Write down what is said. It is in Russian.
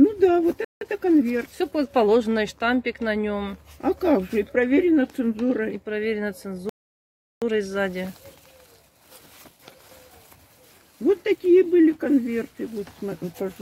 Ну да, вот это конверт. Все положено, и штампик на нем. А как же, и проверено цензурой. И проверено цензурой сзади. Вот такие были конверты, вот,